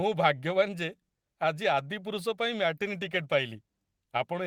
ମୁଁ ଭାଗ୍ୟବାନ ଯେ ଆଜି "ଆଦିପୁରୁଷ" ପାଇଁ ମ୍ୟାଟିନୀ ଟିକେଟ ପାଇଲି। ଆପଣ